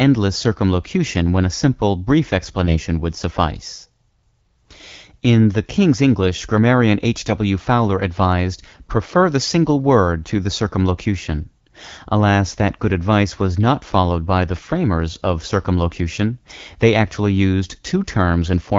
endless circumlocution when a simple, brief explanation would suffice. In The King's English, grammarian H. W. Fowler advised, prefer the single word to the circumlocution. Alas, that good advice was not followed by the framers of circumlocution. They actually used two terms in forming